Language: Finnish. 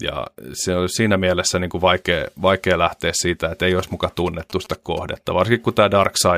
Ja se on siinä mielessä niin kuin vaikea, vaikea lähteä siitä, että ei olisi muka tunnettu sitä kohdetta. Varsinkin kun tämä Dark Side